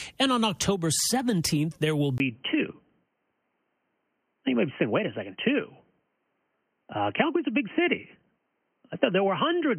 And on October 17th, there will be two. Now you might be saying, wait a second, two? Uh, Calgary's a big city. I thought there were hundreds